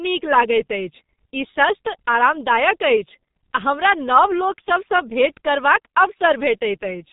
नीक लगैत अछि। ई सस्त, आरामदायक अछि आ हमरा नव लोकसभसँ भेँट करबाक अवसर भेटैत अछि।